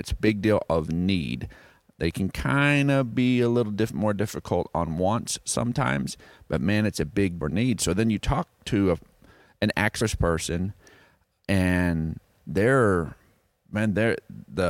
it's a big deal of need. They can kind of be a little diff- more difficult on wants sometimes, but man, it's a big for need. So then you talk to a, an acts service person and they're man, they're, the